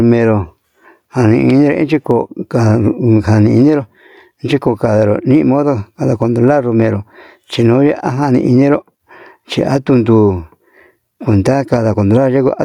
ninumeru jani iñe'e chiko uka ukañi iñinrero yikukaniro ninuu, onro akundularu menuu chinoye ajani inero, chi atundu unda kada kuandura yinguo